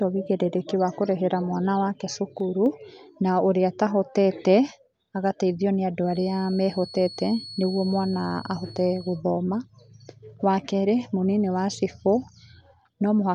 ũigĩrĩrĩki wa kũrĩhĩra mwana wake cukuru, na ũrĩa atahotete agataithio nĩ andũ arĩa mehotete nĩguo mwana ahote gũthoma. Wa kerĩ, mũnini wa cibũ, no